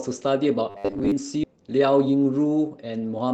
to study about Edwin Siew Liao Yingru and Muhammad